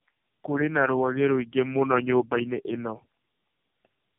kũrĩ na rwage rũĩngĩ mũno nyũmbainĩ ĩno